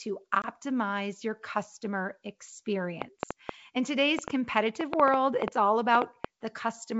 to optimize your customer experience. In today's competitive world, it's all about the customer